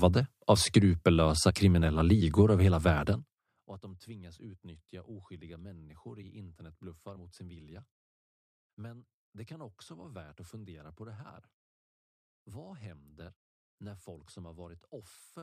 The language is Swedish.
av skrupellösa kriminella ligor över hela världen och att de tvingas utnyttja oskyldiga människor i internetbluffar mot sin vilja. Men det kan också vara värt att fundera på det här. Vad händer när folk som har varit offer